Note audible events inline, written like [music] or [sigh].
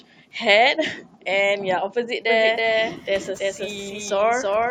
hat [laughs] and ya opposite there there's a see saw